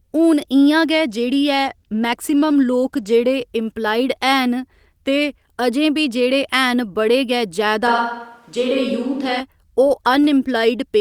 हून इ'यां गै जेह्‌ड़ी ऐ मैक्सीमम लोक जेहड़े इंप्लायड हैन ते अजें बी जेह्ड़े हैन बड़े गै जैदा जेह्ड़े यूथ ऐ ओह् अन इंप्लायड